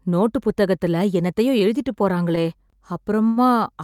நோட்டுப் புத்தகத்துல என்னத்தையோ எழுதிட்டுப் போறாங்களே! அப்புறமா